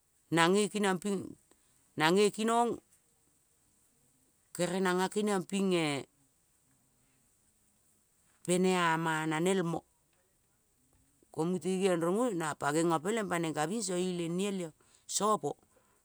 peleng pa neng ka biso ileng niel io, sopo